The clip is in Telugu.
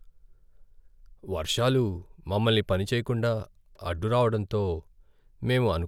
వర్షాలు మమ్మల్ని పని చేయకుండా అడ్డురావడంతో మేం